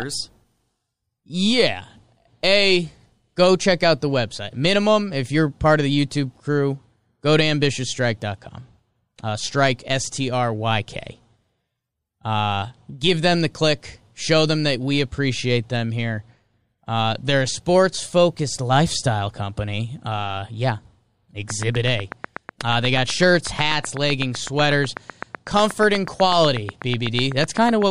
Tears. Uh, yeah. A go check out the website. Minimum, if you're part of the YouTube crew, go to ambitiousstryk.com. Uh, strike, S T R Y K. Uh, give them the click, show them that we appreciate them here. Uh, they're a sports focused lifestyle company. Uh, yeah, Exhibit A. Uh, they got shirts, hats, leggings, sweaters, comfort and quality, BBD. That's kind of what